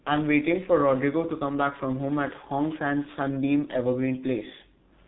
I Am waiting For Rodrigo to Come Back from Home At Hong San Sunbeam Evergreen Place